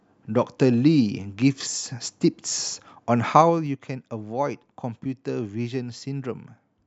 Doctor Lee gives tips on how you can avoid computer vision syndrome